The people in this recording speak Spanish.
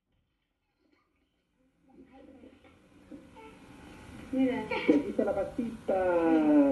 Mira. Te la pasita.